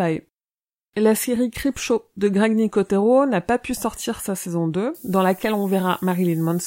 La série Cripshaw Show de Greg Nicotero n'a pas pu sortir sa saison 2, dans laquelle on verra Marilyn